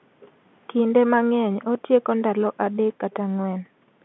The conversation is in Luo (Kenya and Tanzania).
Kinde mang'eny otieko ndalo adek kata ang'wen